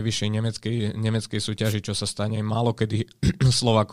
najvyššej nemeckej, nemeckej súťaži, čo sa stane málo kedy Slovakovi,